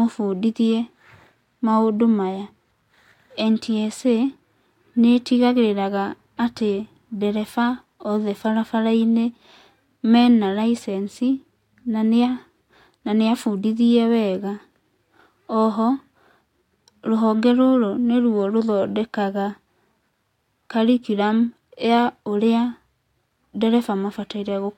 mũbundithie maũndũ maya. NTSA nĩtigagĩrĩraga atĩ ndereba othe barabara-inĩ mena raicenci na nĩa, na nĩ abundithie wega. Oho rũhonge rũrũ nĩruo rũthondekaga curriculum ya ũrĩa ndereba mabataire